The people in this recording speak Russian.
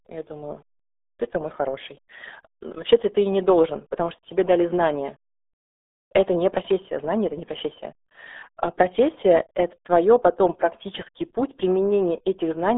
Я думаю, ты-то мой хороший. Вообще-то ты и не должен, потому что тебе дали знания. Это не профессия, знание это не профессия. А профессия — это твое потом практический путь применения этих знаний